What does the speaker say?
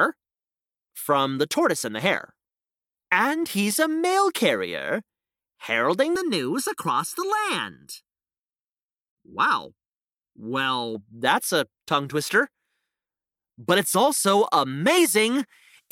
from The Tortoise and the Hare. And he's a mail carrier, heralding the news across the land. Wow. Well, that's a tongue twister. But it's also amazing.